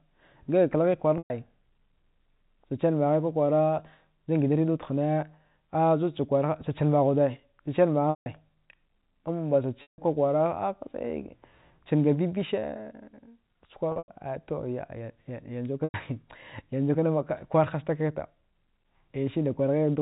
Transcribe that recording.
giɗga kla ghigh kwarna ai cha chaminmagha ghigh kwakwara jumgidan radio wudhne a zudchakwaha chachan maghuwude cha chaminmaghaghe ambacha chamin kwakwara changa bbc chakwara to yanzu kna yanzu kna kwar hasta kghigh kna, e sidakwar ghigh